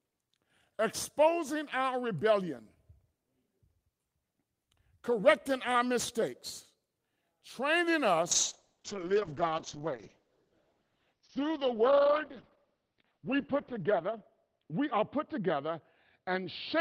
exposing our rebellion, correcting our mistakes, training us to live God's way. Through the word, we put together, we are put together and shaped